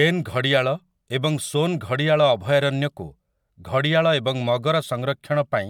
କେନ୍ ଘଡ଼ିଆଳ ଏବଂ ସୋନ୍ ଘଡ଼ିଆଳ ଅଭୟାରଣ୍ୟକୁ ଘଡ଼ିଆଳ ଏବଂ ମଗର ସଂରକ୍ଷଣ ପାଇଁ